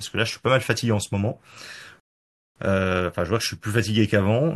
parce que là, je suis pas mal fatigué en ce moment. Euh, Enfin, je vois que je suis plus fatigué qu'avant.